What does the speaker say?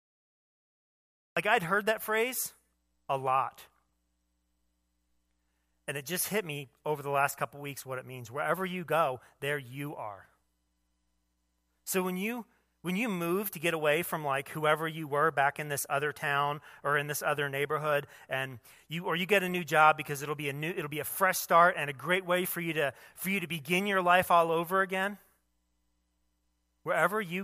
like, I'd heard that phrase a lot. And it just hit me over the last couple weeks what it means. Wherever you go, there you are. So when you when you move to get away from like whoever you were back in this other town or in this other neighborhood and you or you get a new job because it'll be a new it'll be a fresh start and a great way for you to for you to begin your life all over again. Wherever you